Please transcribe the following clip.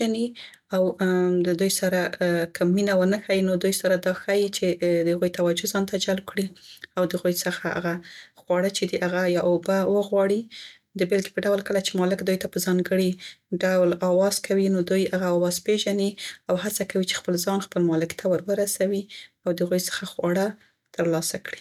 پیژني، او د دوی سره که مینه ونه ښيي، نو دوی سره دا ښيي چې د هغوی توجه ځانته جلب کړي. او د هغوی څخه هغه خواړه چې دي هغه یا اوبه وغواړي، د بیلګې په ډول کله چې مالک دوی ته په ځانګړي ډول اواز کوي نو دوی هغه اواز پیژني او هڅه کوي چې ځان خپل مالک ته ورورسوي او د هغوی څخه خواړه تر لاسه کړي.